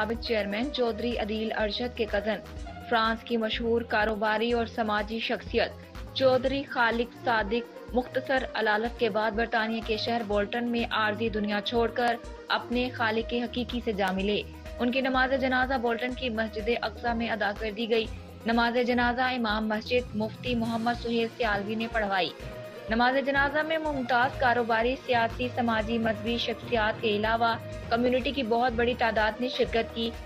सबक चेयरमैन चौधरी अदील अरशद के cousin France की मशहूर कारोबारी और समाजी शख्सियत चौधरी खालिक सादिक मुख्तसर अलालत के बाद बरतानिया के शहर बोल्टन में आरजी दुनिया छोड़कर अपने खालिक के हकीकी से जा मिले उनकी नमाज जनाजा बोल्टन की मस्जिद अक्सा में अदा कर दी गई नमाज जनाजा इमाम मस्जिद मुफ्ती मोहम्मद सुहेल सियालवी ने पढ़वाई नमाज जनाजा में मुमताज़ कारोबारी सियासी समाजी मजहबी शख्सियात के अलावा कम्युनिटी की बहुत बड़ी तादाद ने शिरकत की